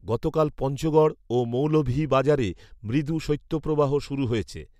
গতকাল পঞ্চগড় ও মৌলভীবাজারে মৃদু শৈত্যপ্রবাহ শুরু হয়েছে